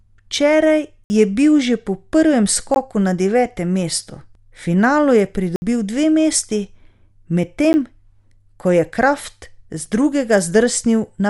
Včeraj je bil že po prvem skoku na devetem mestu, v finalu je pridobil dve mesti, medtem ko je Kraft z drugega zdrsnil na